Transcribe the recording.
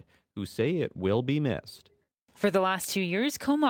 who say it will be missed. For the last two years, Comox